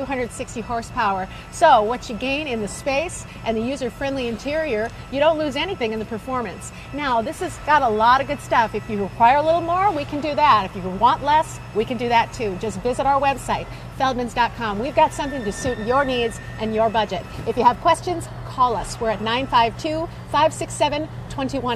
260 horsepower. So what you gain in the space and the user-friendly interior, you don't lose anything in the performance. Now, this has got a lot of good stuff. If you require a little more, we can do that. If you want less, we can do that too. Just visit our website, feldmanns.com. We've got something to suit your needs and your budget. If you have questions, call us. We're at 952 567 2100.